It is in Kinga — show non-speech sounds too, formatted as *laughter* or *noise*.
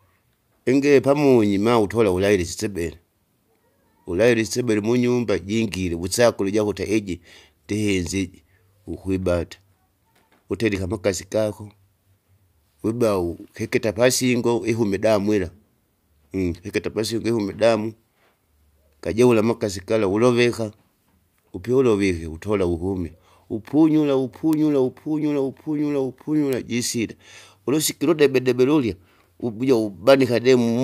*noise* inge pamunyi ma utola wulailisi sibe. *noise* Ulailisi sibele munyumba jingire wusakula ijakuta iji? ndihinzi iji ukwibata, *noise* uterika amakasi gako, wiba ukikita apasingo ihume idamu ila *hesitation* ikita pasingo ihume idamu, kajeule amakasi gala wuloveka, upyu ulovike utola uwukumi, upunyure upunyure upunyure upunyure upunyure jisile, ulusiki uludebe debe lurya, ubuja ubanika demu